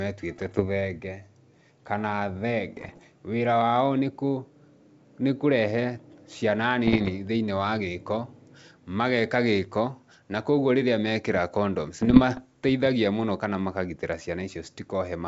metuĩte tũthenge kana thenge. Wĩra wao nĩ kũrehe ciana nini thĩinĩ wa gĩĩko. Mageeka gĩĩko, na kwoguo rĩrĩa meekĩra condoms nĩ mateithagia mũno kana makagitĩra ciana icio citikohe